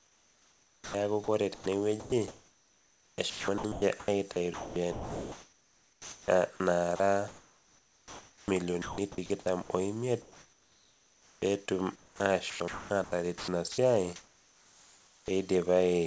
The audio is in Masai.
Neaku Kore tene wueji eshomo ninche aitayu iropiani naraa milionini nara tikitam o imiet, pee etum ashomo ataret Ina siai pee eidipai